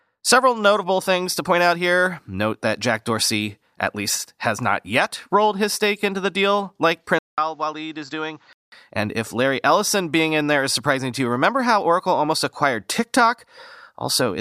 Several notable things to point out here. Note that Jack Dorsey at least has not yet rolled his stake into the deal like Prince Al Walid is doing. And if Larry Ellison being in there is surprising to you, remember how Oracle almost acquired TikTok? Also,